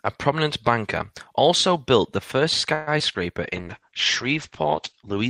a prominent banker, also built the first skyscraper in Shreveport,